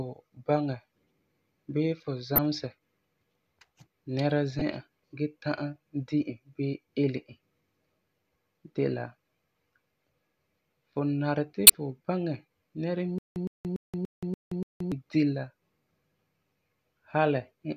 baŋɛ bii fu zamesɛ nɛra zi'an gee ta'am di e bii ele e de la, fu nari ti fu baŋɛ nɛremina di la halɛ n